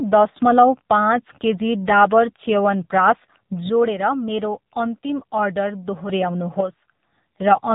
दसमलव पाँच केजी डाबर च्यवनप्रास जोडेर मेरो अन्तिम अर्डर दोहोऱ्याउनुहोस् र